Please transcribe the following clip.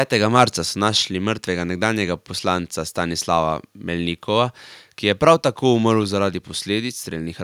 Devetega marca so našli mrtvega nekdanjega poslanca Stanislava Melnikova, ki je prav tako umrl zaradi posledic strelnih